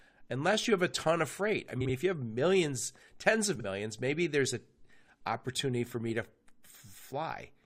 Unless you have a ton of freight. I mean, if you have millions, tens of millions, maybe there's an opportunity for me to f- fly